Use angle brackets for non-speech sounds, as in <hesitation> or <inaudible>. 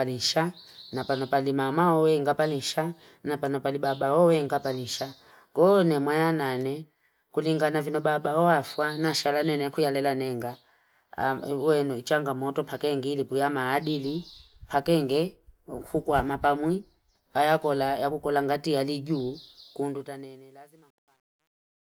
panisha. <noise> Na panopali mamao wenga, panisha. Na panopali baba uwenga, panisha. Kwa hivyo ni mwaya nane, kulinga nafino baba uafwa, nashala nene kuyalela nenga. <hesitation> Kuhichangamotu pakengili, kuyama madili, pakenge, kukukulangati ya ligyu, kunduta nene. Ilazima kwame. Mana neneji,